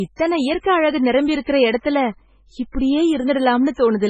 இத்தன இயற்க அழகு நிரம்பியிருக்கற இடத்துல, இப்டியே இருந்துடலாம்னு தோணுதுல்ல..